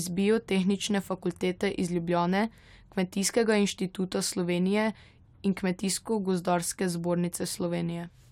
iz Biotehnične fakultete iz Ljubljane, Kmetijskega inštituta Slovenije in Kmetijsko gozdarske zbornice Slovenije.